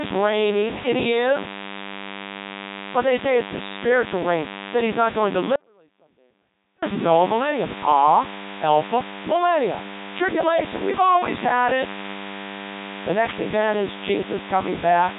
is reigning, and he is. But they say it's a spiritual reign, that he's not going to literally There's no millennium. Ah, Alpha Millennium. Tribulation, we've always had it. The next event is Jesus coming back.